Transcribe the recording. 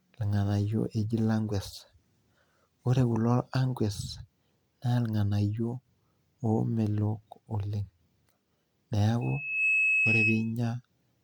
irng'anayio ejii langwes. Ore kulo angwes naa irng'anayiok oomelok oleng. Neeku ore piinya